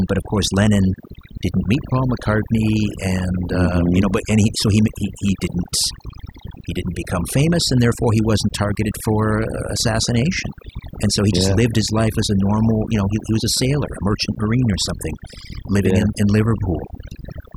but of course Lennon didn't meet Paul McCartney, and uh, mm-hmm. you know, but and he, so he he he didn't he didn't become famous, and therefore he wasn't targeted for uh, assassination. And so he just yeah. lived his life as a normal, you know, he, he was a sailor, a merchant marine or something, living yeah. in, in Liverpool.